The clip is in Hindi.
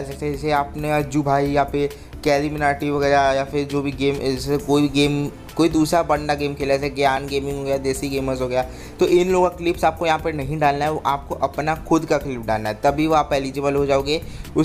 सकते जैसे आपने अज्जू भाई यहाँ पे कैरी मिनाटी वगैरह या फिर जो भी गेम जैसे कोई भी गेम कोई दूसरा बंडा गेम खेला जैसे ज्ञान गेमिंग हो गया देसी गेमर्स हो गया तो इन लोगों का क्लिप्स आपको यहाँ पर नहीं डालना है वो आपको अपना खुद का क्लिप डालना है तभी वो आप एलिजिबल हो जाओगे